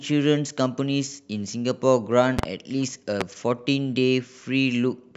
insurance companies in Singapore grant at least a fourteen day free look